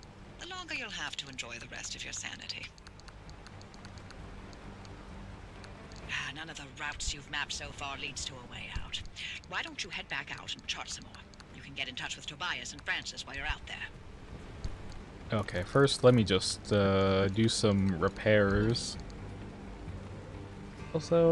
the longer you'll have to enjoy the rest of your sanity. Ah, none of the routes you've mapped so far leads to a way out. Why don't you head back out and chart some more? You can get in touch with Tobias and Francis while you're out there. Okay, first let me just uh, do some repairs. Also,